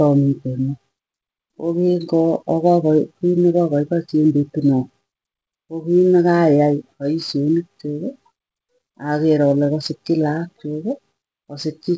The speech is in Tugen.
atamite ng'eny kokingo okokoi kiit nekapaipachi eng petuu naa kokiit nekayai poisyonik chuuki, aker ale kasikchi laak chuuki, kosikchi